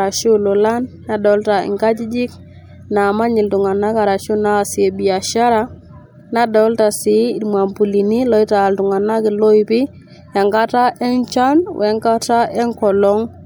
arashu ilolan, nadolta nkajijik namany iltunganak arashu naasie biashara , nadolta sii irmwambulini loitaa iltunganak iloipi enkata enchan we enkata enkolong